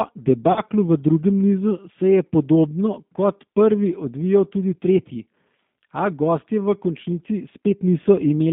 debaklu v drugem nizu se je podobno kot prvi odvijal tudi tretji, a gostje v končnici spet niso imele